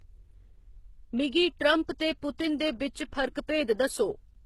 मिगी ट्रंप ते पुतिन दे बिच्च फर्क भेद दस्सो